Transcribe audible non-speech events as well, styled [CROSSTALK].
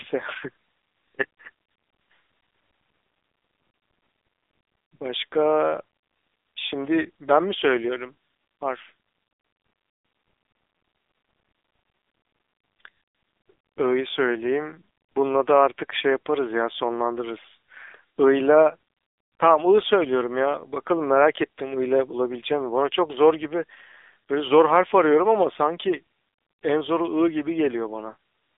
[LAUGHS] Başka şimdi ben mi söylüyorum? Harf. I'yı söyleyeyim. Bununla da artık şey yaparız ya sonlandırırız. I'la tamam I söylüyorum ya. Bakalım merak ettim I'la bulabileceğim mi? Bana çok zor gibi böyle zor harf arıyorum ama sanki en zoru I gibi geliyor bana.